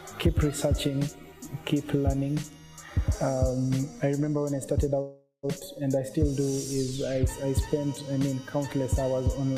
keep researching, keep learning, um, I remember when I started out, and I still do, is I, I spent, I mean, countless hours